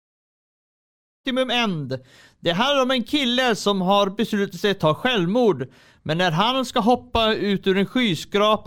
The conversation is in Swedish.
Och det är Platinum End. Det handlar om en kille som har beslutat sig att ta självmord. Men när han ska hoppa ut ur en skyskrapa